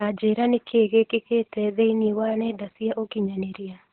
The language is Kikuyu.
Ta njĩira nĩkĩĩ gĩkĩkĩte thĩinĩ wa nenda cia ũkĩnyaniria